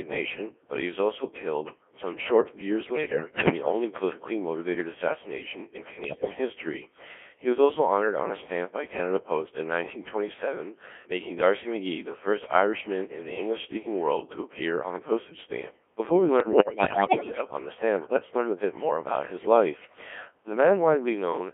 nation, but he was also killed some short years later in the only politically motivated assassination in Canadian history. He was also honored on a stamp by Canada Post in 1927, making Darcy McGee the first Irishman in the English speaking world to appear on a postage stamp. Before we learn more about how he ended up on the stamp, let's learn a bit more about his life. The man widely known